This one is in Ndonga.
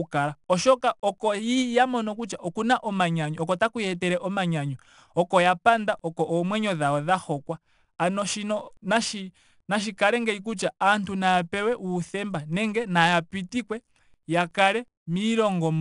okukala oshoka oko ya mono kutya okuna omanyanyu. oko taku ya etele omanyanyu oko ya panda. oko oomwenyo dhawo dha hokwa. Ano shino nashi nashi kale ngeyi kutya aantu naya pewe uuthemba nenge naya pitikwe ya kale miilongo